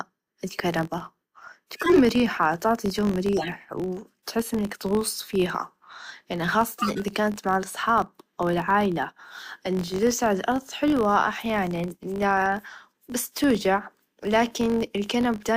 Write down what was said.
الكنبه تكون مريحه تعطي چو مريح و تحس إنك تغوص فيها يعني خاصتا إذا كانت مع الأصحاب أو العائله الچلوس على الأرض حلوه أحيانا بس توچع لاكن الكنبه